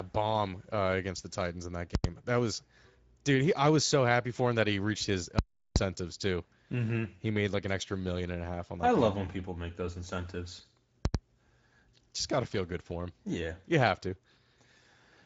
that bomb uh, against the Titans in that game. That was dude. He, I was so happy for him that he reached his uh, incentives too. Mm-hmm. He made like an extra million and a half on that. I game. love when people make those incentives. Just gotta feel good for him. Yeah, you have to.